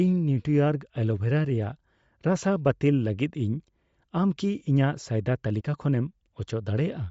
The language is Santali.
ᱤᱧ ᱱᱤᱣᱴᱨᱤᱚᱨᱜ ᱟᱞᱳᱵᱷᱮᱨᱟ ᱨᱮᱭᱟᱜ ᱨᱟᱥᱟ ᱵᱟᱹᱛᱤᱞ ᱞᱟᱹᱜᱤᱫ ᱤᱧ, ᱟᱢ ᱠᱤ ᱤᱧᱟᱜ ᱥᱚᱭᱫᱟ ᱛᱟᱹᱞᱤᱠᱟ ᱠᱷᱚᱱᱮᱢ ᱚᱪᱚᱜ ᱫᱟᱲᱮᱭᱟᱜᱼᱟ?